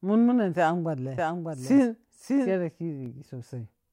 mun mune tei amɓhalla sii khere khirighi ni sosai